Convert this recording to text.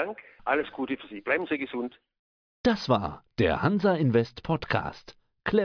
Dank. Alles Gute für Sie. Bleiben Sie gesund. Das war der Hansa Invest Podcast.